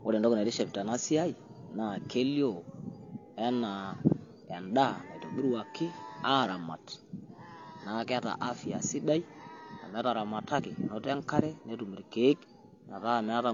Ore entoki naitiship tena siaai naa kelioo enaa endaa eitobiruaki aaramat neeku keeta afya sidai amu etaramataki enoto enkare, netum irkeek metaa meeta